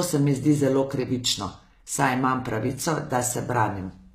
se mi zdi zelo krivično, saj imam pravico, da se branim.